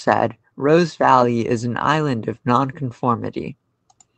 said, Rose Valley is an island of non-conformity.